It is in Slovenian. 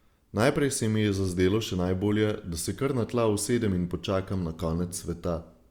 Najprej se mi je zazdelo še najbolje, da se kar na tla usedem in počakam na konec sveta.